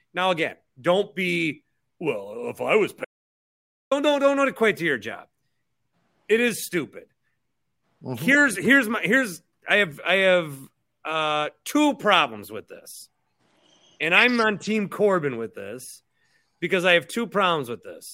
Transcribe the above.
Now, again, don't be, well, if I was paying don't, don't, don't equate to your job. It is stupid. Mm-hmm. Here's, here's my, here's, I have, I have uh, two problems with this. And I'm on Team Corbin with this because I have two problems with this.